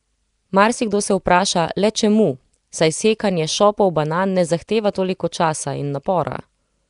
Marsikdo se vpraša le čemu, saj sekanje šopov banan ne zahteva toliko časa in napora?